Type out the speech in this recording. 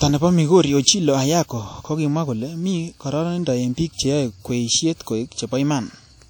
nebo Migor Ochilo Ayako kokimwa kole mi kararindo eng bik cheyai kweishet koek chebo iman.